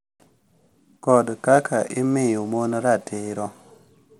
Kod kaka imiyo mon ratiro